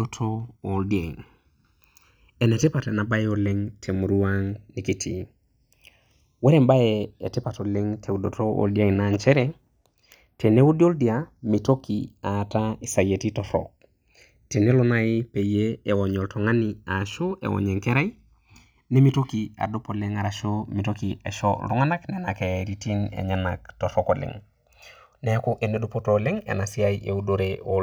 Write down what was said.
eudoto oldiein, enetipat enabae temurua ang nikitii . Ore embae etipat oleng teudoto oldiein naa nchere , teneudi oldia mitoki aata isayieti torok , tenelo nai peyie eony oltungani ashu eony enkerai, nemitoki adup oleng ashu nemitoki aisho iltunganak nena keyaitin enyenak torok oleng. Neku enedupoto oleng enasiai eudore